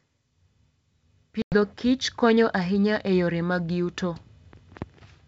Agriculture and Foodkonyo ahinya e yore mag yuto.